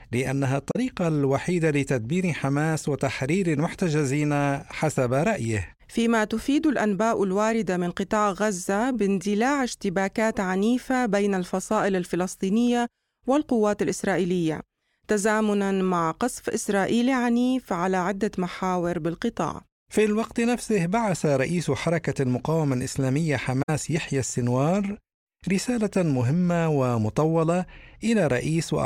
لأنها الطريقة الوحيدة لتدبير حماس وتحرير المحتجزين حسب رأيه. فيما تفيد الانباء الوارده من قطاع غزه باندلاع اشتباكات عنيفه بين الفصائل الفلسطينيه والقوات الاسرائيليه تزامنا مع قصف اسرائيلي عنيف على عده محاور بالقطاع في الوقت نفسه بعث رئيس حركه المقاومه الاسلاميه حماس يحيى السنوار رسالة مهمة ومطولة إلى رئيس